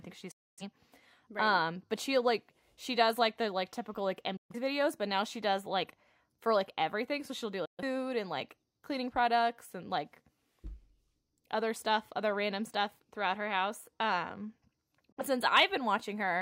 think she's Right. Um, but she like she does like the like typical like empties videos, but now she does like for like everything. So she'll do food and like cleaning products and like other stuff, other random stuff throughout her house. Um, but since I've been watching her,